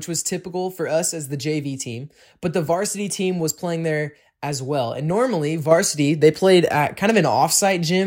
was typical for us as the JV team, but the varsity team was playing there as well. And normally, varsity, they played at kind of an offsite gym